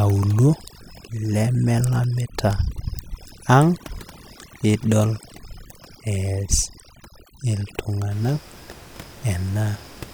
ake idol easita iltunganak ena